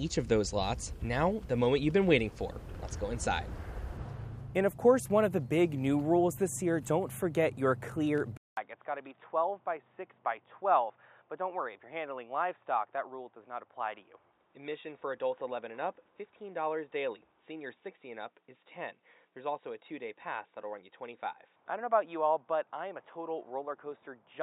each of those lots. Now, the moment you've been waiting for. Let's go inside. And of course, one of the big new rules this year, don't forget your clear bag. It's got to be 12 by 6 by 12. But don't worry, if you're handling livestock, that rule does not apply to you. Admission for adults 11 and up, $15 daily. Seniors 60 and up is 10. There's also a two-day pass that'll run you 25. I don't know about you all, but I am a total roller coaster